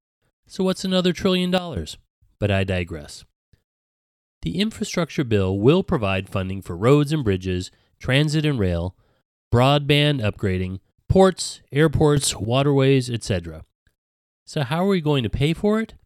So, what's another trillion dollars? But I digress. The infrastructure bill will provide funding for roads and bridges, transit and rail, broadband upgrading, ports, airports, waterways, etc. So, how are we going to pay for it?